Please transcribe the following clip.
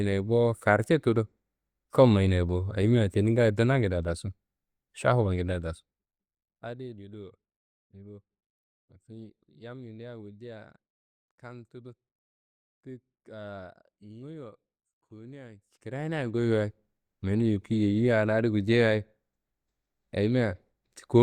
mayinaye bo, kaarce tudu kuwa mayinaye bo, ayimia tendi ngaaye dinangedea dasu, šahawangedea dasu. Adiyi juduwo seyiyi yam mindea guljeia kam tudu nuyiwo kowunia kirayinayi goyi wayi menu yuku yeyiyia a la adi guljeiayi ayimia